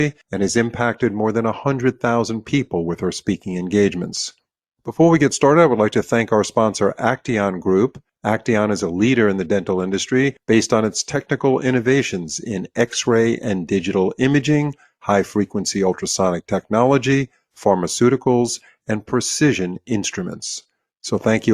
and has impacted more than 100,000 people with her speaking engagements. Before we get started, I would like to thank our sponsor, Acteon Group. Acteon is a leader in the dental industry based on its technical innovations in x ray and digital imaging, high frequency ultrasonic technology, pharmaceuticals, and precision instruments. So thank you,